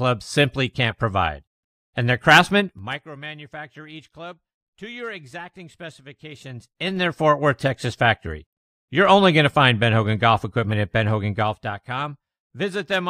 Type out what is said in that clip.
clubs simply can't provide. And their craftsmen micro manufacture each club to your exacting specifications in their Fort Worth, Texas factory. You're only going to find Ben Hogan Golf Equipment at benhogangolf.com. Visit them